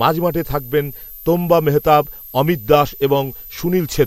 মাঝমাঠে থাকবেন তোম্বা মেহতাব অমিত দাস এবং সুনীল